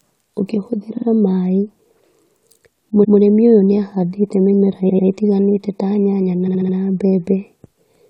ũkĩhũthĩra maaĩ. Mũrĩmi ũyũ nĩ ahandĩte mĩmera ĩtiganĩte ta nyanya na mbembe,